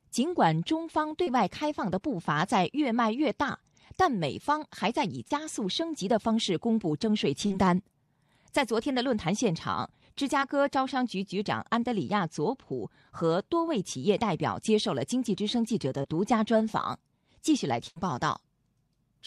尽管中方对外开放的步伐在越迈越大，但美方还在以加速升级的方式公布征税清单。在昨天的论坛现场，芝加哥招商局局长安德里亚佐普和多位企业代表接受了经济之声记者的独家专访。继续来听报道。